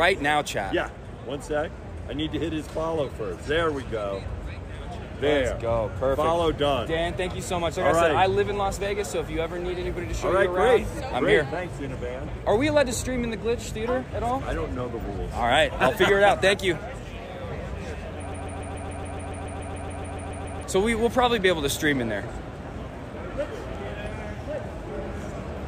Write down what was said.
right now, chat. Yeah. One sec. I need to hit his follow first. There we go. There. Let's go. Perfect. Follow done. Dan, thank you so much. Like All I said, I live in Las Vegas, so if you ever need anybody to show All right, you around, great. I'm great. here. Thanks, Inaband. Are we allowed to stream in the Glitch Theater at all? I don't know the rules. All right. I'll figure it out. Thank you. So we will probably be able to stream in there.